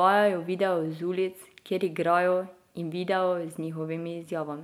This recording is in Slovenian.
Predvajajo video z ulic, kjer igrajo, in video z njihovimi izjavami.